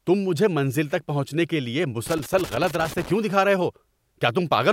تم مجھے منزل تک پہنچنے کیلئے مسلسل غلط راستے کیوں دکھا رہے ہو۔ کیا تم پاگل